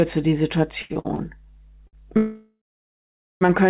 Kürze die Situation. Man könnte